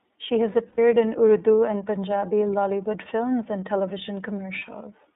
She has appeared in Urdu and Punjabi Lollywood films and television commercials.